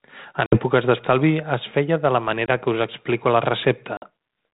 En èpoques d'estalvi es feia de la manera que us explico a la recepta.